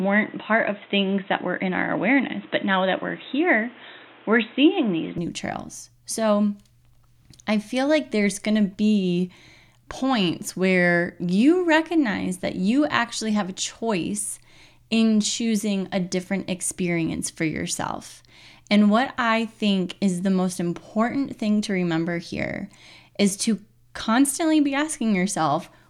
weren't part of things that were in our awareness, but now that we're here, we're seeing these new trails. So, I feel like there's going to be points where you recognize that you actually have a choice in choosing a different experience for yourself. And what I think is the most important thing to remember here is to constantly be asking yourself,